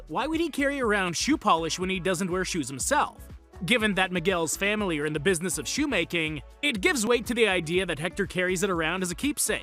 why would he carry around shoe polish when he doesn't wear shoes himself? Given that Miguel's family are in the business of shoemaking, it gives weight to the idea that Hector carries it around as a keepsake